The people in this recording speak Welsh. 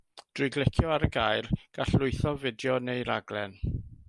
drwy glicio ar y gair, gall lwytho fideo neu raglen.